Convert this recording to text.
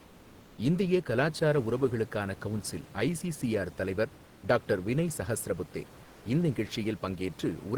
இந்திய கலாச்சார உறவுகளுக்கான கவுன்சில் ஐசிசிஆர் தலைவர் டாக்டர் வினய் சஹஸ்ரபுத்தே இந்நிகழ்ச்சியில் பங்கேற்று